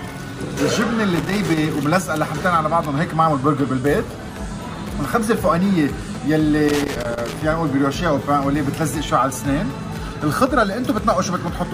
الجبنه اللي دايبه وملزقه لحمتين على بعضهم هيك معمل برجر بالبيت الخبز الفوقانيه يلي آه، فينا نقول بروشيا او بان اولي بتلزق شوي على السنين الخضره اللي انتم بتنقوا شو بدكم تحطوا